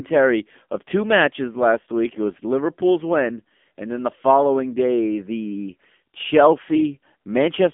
commentary of two matches last week. It was Liverpool's win, and then the following day, the Chelsea Manchester